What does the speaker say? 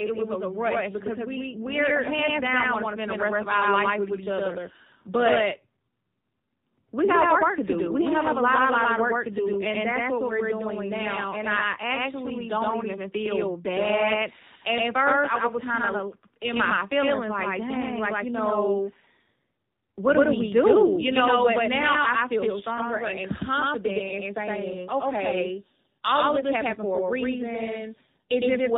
it was a rush because we we're hands down want to spend the rest of our life with each other but we got work to do we have a lot a lot of work to do and that's what we're doing now and i actually don't even feel bad at first i was kind of in my feelings like dang like you know what do we do you know but now i feel stronger and confident in saying okay all of this happened for a reason it just